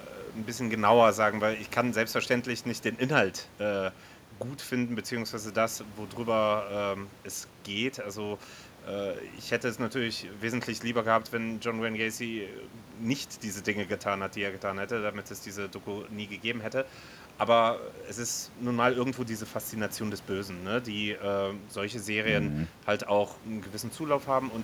ein bisschen genauer sagen, weil ich kann selbstverständlich nicht den Inhalt äh, gut finden, beziehungsweise das, worüber ähm, es geht. Also äh, ich hätte es natürlich wesentlich lieber gehabt, wenn John Wayne Gacy äh, nicht diese Dinge getan hat, die er getan hätte, damit es diese Doku nie gegeben hätte. Aber es ist nun mal irgendwo diese Faszination des Bösen, ne? die äh, solche Serien mhm. halt auch einen gewissen Zulauf haben. Und